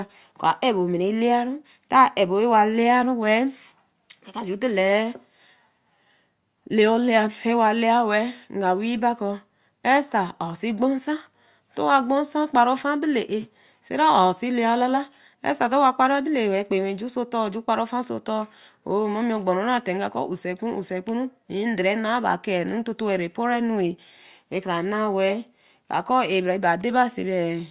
kɔ̃ ɛbo ma relai-ɛh nte ɛbo we wa lai weh reka ju dela laiolai tewa lai wel nga wi ba kɔ̃ ɛsther a ow si gbo nsa- ɛh ntowa gbo nsa kpara ofaa obele-ɛh sarah a õw sẽ loi alala ɛsther towa kpara abele-ɛh wel kpenwe ju oso otor ju kpara ofaa aso otor oh mummy ogboru-ɛh ateeh we ka kɔ̃ usi gbi usi gbigbi me redor ɛh aa ba akaanu retoti-ɛ ɛporonu-we we kra naa wel we ka ɛ-we bre naa de ba si ba